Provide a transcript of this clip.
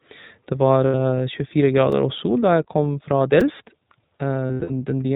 Det var tjuefire grader og sol da jeg kom fra Delft, den den byen.